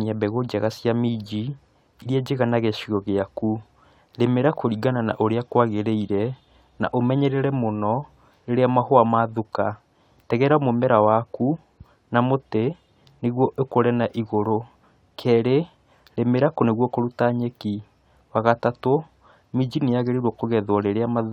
mbegũ njega cia minji, iria njega na gĩcigo gĩaku. Rĩmĩra kũringana na ũrĩa kũagĩrĩire na ũmenyerere mũno, rĩrĩa mahũa ma thuka. Tegera mũmera waku, ma mũtĩ, nĩguo ũkũre na igũrũ. Kerĩ, rĩmĩra nĩguo kũruta nyeki. Wagatatũ, minji nĩyagĩrĩirũo kũgethũo rĩrĩa mathũi